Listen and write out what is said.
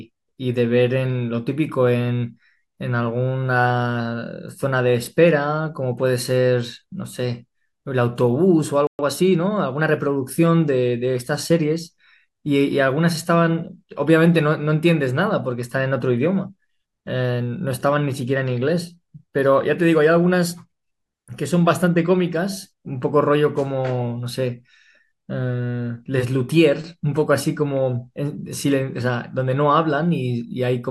y de ver en lo típico en, en alguna zona de espera, como puede ser, no sé, el autobús o algo así, ¿no? Alguna reproducción de, de estas series y, y algunas estaban, obviamente no, no entiendes nada porque están en otro idioma, eh, no estaban ni siquiera en inglés, pero ya te digo, hay algunas que son bastante cómicas, un poco rollo como, no sé, eh, Les Luthiers, un poco así como, en silen- o sea, donde no hablan y, y hay